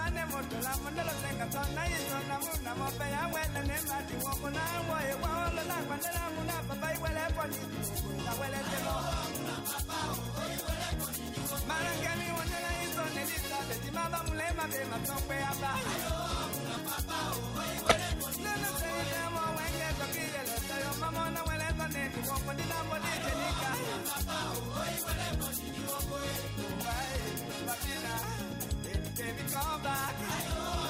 tona muna mope